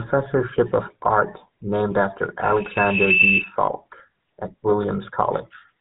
professorship of art named after Alexander D. Falck at Williams College.